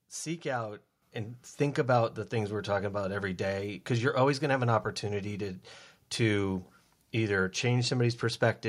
seek out and think about the things we're talking about every day because you're always going to have an opportunity to to either change somebody's perspective,